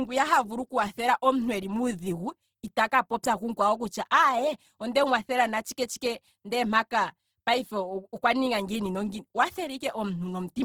ngwiya ha vulu kukwathela omuntu eli muudhigu, itaka popya kumukwawo kutya aye, ondemu kwathela natshike tshike ndee mpaka. payife okwa ninga ngiini nongiini, kwathela ike omuntu nomutima